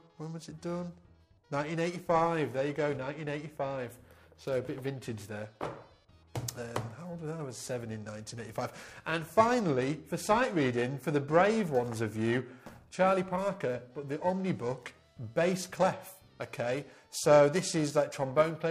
When was it done? 1985. There you go. 1985. So a bit vintage there. Um, how old was I? I was seven in 1985. And finally, for sight reading, for the brave ones of you, Charlie Parker, but the Omnibook bass clef, okay? So this is like trombone players